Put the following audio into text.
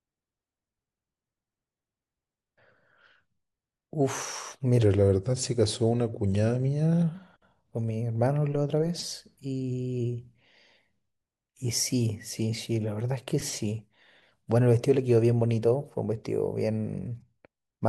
Uf, mira, la verdad se casó una cuñada mía. con mis hermanos la otra vez y, y sí, sí, sí, la verdad es que sí. Bueno, el vestido le quedó bien bonito, fue un vestido bien más